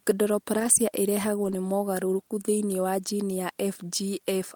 Achondroplasia ĩrehagwo nĩ mogarũrũku thĩinĩ wa jini ya FGFR3.